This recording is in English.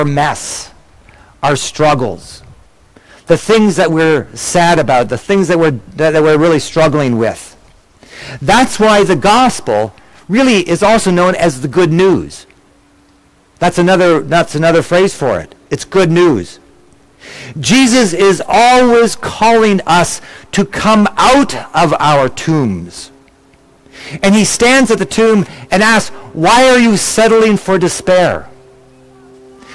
mess, our struggles, the things that we're sad about, the things that we're, that, that we're really struggling with. That's why the gospel really is also known as the good news. That's another, that's another phrase for it. It's good news. Jesus is always calling us to come out of our tombs. And he stands at the tomb and asks, Why are you settling for despair?